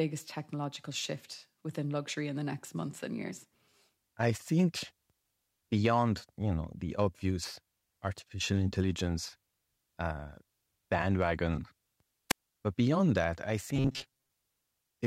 biggest technological shift within luxury in the next months and years? I think beyond, you know, the obvious artificial intelligence uh, bandwagon, but beyond that, I think there